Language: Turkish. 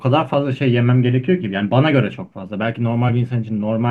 kadar fazla şey yemem gerekiyor ki yani bana göre çok fazla. Belki normal bir insan için normaldir.